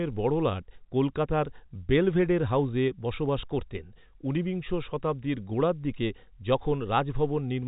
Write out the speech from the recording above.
বড়লাট কলকাতার বেলভেডের হাউসে বসবাস করতেন ঊনবিংশ শতাব্দীর গোড়ার দিকে, যখন রাজভবন